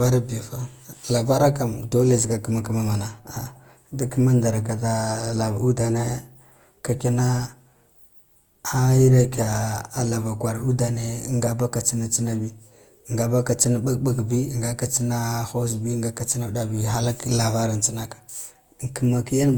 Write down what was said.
labarabiya fa labara kam dole tsika kima kima mana ah da kima ndarka lav udane ua kina a era kea lava kwarga udane ngaba ka tsina tsinabi nga bala tsin mɓug mbuga bi ngaka tsina hasbi nga tsina ɗaubi halak lavar tsinak in kama ki yan